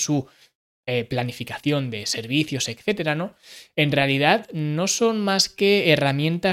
su eh, planificación de servicios, etcétera, ¿no? En realidad no son más que herramientas